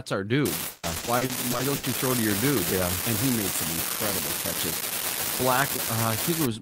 our dude. Yeah. Why? Why don't you throw to your dude? Yeah. And he made some incredible catches. Black, uh, I think it was